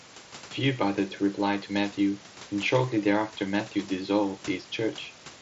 Few bothered to reply to Mathew and shortly thereafter Mathew "dissolved" his church.